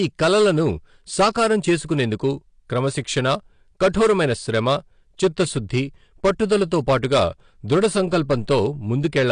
ఈ కలలను సాకారం చేసుకునేందుకు క్రమశిక్షణ, కఠోరమైన శ్రమ, చిత్తశుద్ధి, పట్టుదలతోపాటుగా దృఢసంకల్పంతో ముందుకెళ్లాలన్నారు.